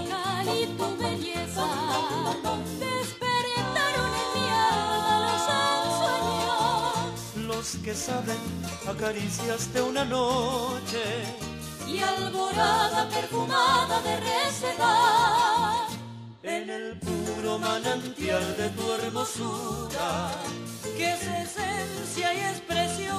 que saben acaricias de una noche y alborada perfumada de resedad en el puro manantial de tu hermosura que es esencia y expresión